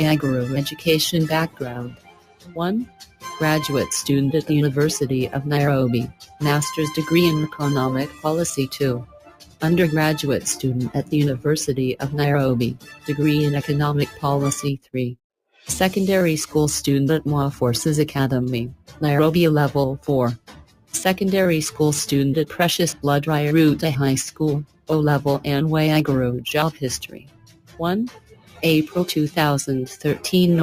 Education Background 1. Graduate student at the University of Nairobi, Master's degree in Economic Policy 2. Undergraduate student at the University of Nairobi, degree in Economic Policy 3. Secondary school student at Moi Forces Academy, Nairobi Level 4 secondary school student at Precious Blood Riruta High School, O-Level and Waiguru Job History. 1. April 2013